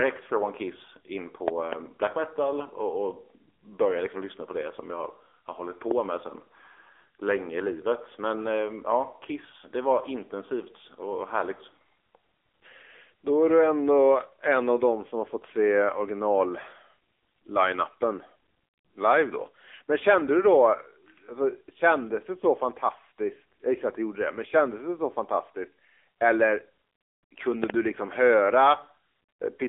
jag direkt från Kiss in på eh, black metal och, och började liksom lyssna på det som jag har hållit på med sen länge i livet. Men eh, ja, Kiss, det var intensivt och härligt. Då är du ändå en av dem som har fått se original lineupen live då. Men kände du då, alltså, kändes det så fantastiskt? Jag gissar att det gjorde det, men kändes det så fantastiskt? Eller kunde du liksom höra Eh, Peter